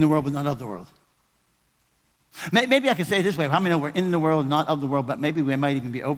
the world, but not of the world. Maybe I can say it this way. How many know we're in the world, not of the world, but maybe we might even be over